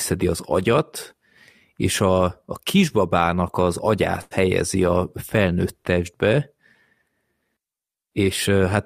kiszedi az agyat, és a, a kisbabának az agyát helyezi a felnőtt testbe, és hát